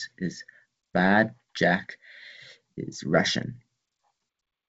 in Budjak is Russian.